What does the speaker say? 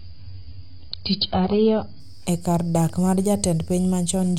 Tich ariyo e kar dak mar jatend piny machon